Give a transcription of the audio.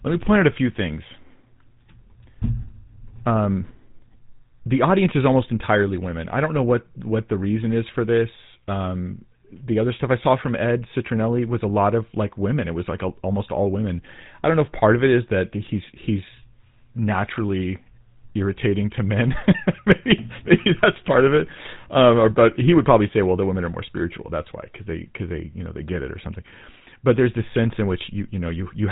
Let me point out a few things. Um, the audience is almost entirely women. I don't know what what the reason is for this. Um, the other stuff I saw from Ed Citronnelli was a lot of like women. It was like a, almost all women. I don't know if part of it is that he's he's naturally irritating to men. maybe maybe that's part of it. Um, or, but he would probably say, well, the women are more spiritual. That's why, because they because they you know they get it or something. But there's this sense in which you you know you you